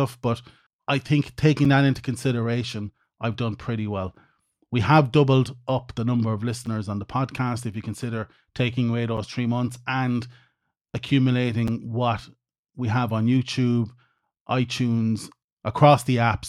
stuff, but I think taking that into consideration, I've done pretty well. We have doubled up the number of listeners on the podcast if you consider taking away those three months and accumulating what we have on YouTube, iTunes, across the apps.